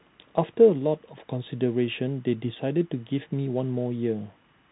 after A lot of consideration they decided to give me one more year